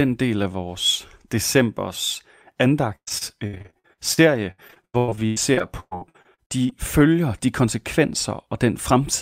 den del af vores decembers andagtsserie, øh, hvor vi ser på de følger, de konsekvenser og den fremtid,